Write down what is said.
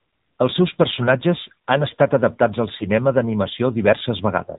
Els seus personatges han estat adaptats al cinema d'animació diverses vegades.